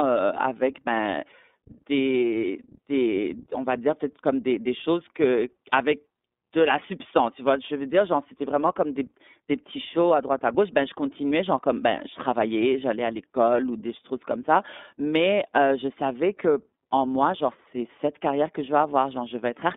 euh, avec, ben, des, des, on va dire peut-être comme des, des choses que, avec de la substance, tu vois. Je veux dire, genre, c'était vraiment comme des, des, petits shows à droite à gauche. Ben, je continuais, genre, comme, ben, je travaillais, j'allais à l'école ou des choses comme ça. Mais euh, je savais que en moi, genre, c'est cette carrière que je veux avoir. Genre, je veux être